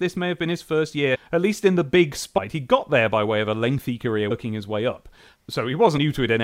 this may have been his first year, at least in the big spotlight. He got there by way of a lengthy career working his way up so he wasn't new to it in